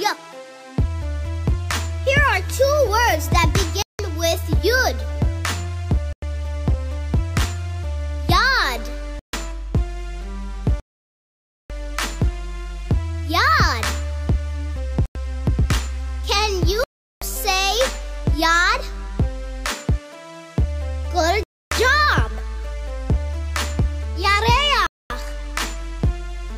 yup. Here are two words that begin with Yud. Yad. Yad. Can you say Yad. Good job. Yareach.